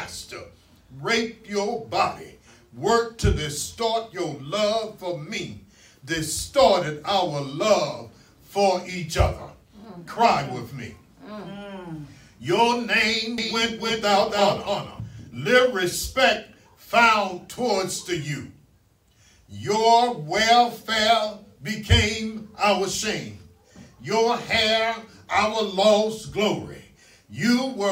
master, raped your body, worked to distort your love for me, distorted our love for each other. Mm. Cry with me. Mm. Your name went without honor. Little respect found towards to you. Your welfare became our shame. Your hair, our lost glory. You were